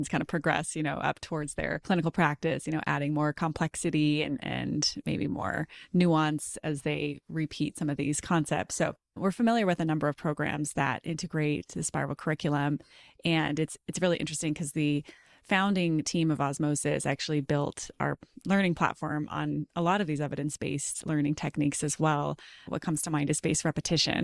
kind of progress, you know, up towards their clinical practice, you know, adding more complexity and, and maybe more nuance as they repeat some of these concepts. So we're familiar with a number of programs that integrate the spiral curriculum. And it's it's really interesting because the founding team of Osmosis actually built our learning platform on a lot of these evidence based learning techniques as well. What comes to mind is spaced repetition.